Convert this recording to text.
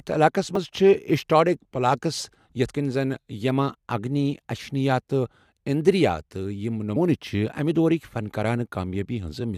اتھ علاقَس منٛز چھِ اشٹادک پلاکَس، یتھ کٔنۍ زَن، یما، اگنی، اشنیا، تہٕ اندرا تہٕ یِم نمونہٕ چھِ امہِ دورٕک فَن کارانہٕ کامیٲبی ہنٛز